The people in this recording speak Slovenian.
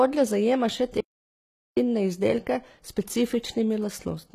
zajema še tekstilne izdelke s specifičnimi lastnostmi.